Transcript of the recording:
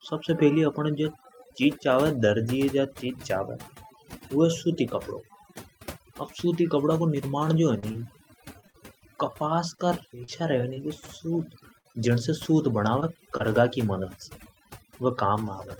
दर्जी ये जो चिज छावे वु रेवे सूती कपडो। अब सूती कपडा को निर्माण जो है नी कपास का रेशा रेवे नी जन से सुत बनावे करगा की मदद से। अब